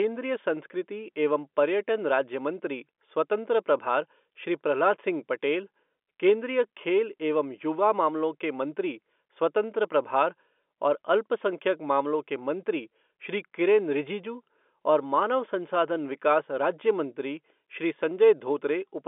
केन्द्रीय संस्कृति एवं पर्यटन राज्य मंत्री स्वतंत्र प्रभार श्री प्रहलाद सिंह पटेल, केन्द्रीय खेल एवं युवा मामलों के मंत्री स्वतंत्र प्रभार और अल्पसंख्यक मामलों के मंत्री श्री किरेनरिजिजू और मानव संसाधन विकास राज्य मंत्री श्री संजय धोत्रे